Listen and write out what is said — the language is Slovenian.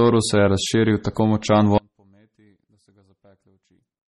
se je razširil tako močan vonj